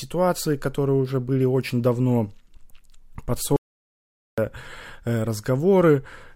ситуации, которые уже были очень давно, подсовывает э, разговоры,